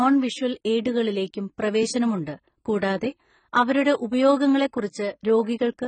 non visual എയ്ഡുകളിലേക്കും പ്രവേശനമുണ്ട് കൂടാതെ അവരുടെ ഉപയോഗങ്ങളെക്കുറിച്ച് രോഗികൾക്ക്